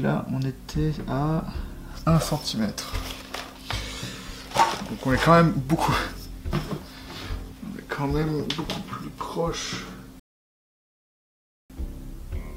là on était à 1 cm. Donc on est quand même beaucoup. On est quand même beaucoup plus proche